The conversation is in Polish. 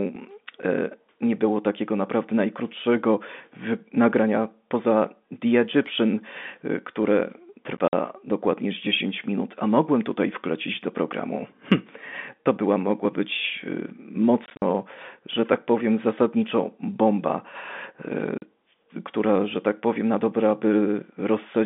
nie było takiego naprawdę najkrótszego nagrania poza The Egyptian, y, które trwa dokładnie 10 minut, a mogłem tutaj wklecić do programu. Hm. To była, mogła być y, mocno, że tak powiem, zasadniczo bomba, y, która, że tak powiem, na dobra by rozsadziła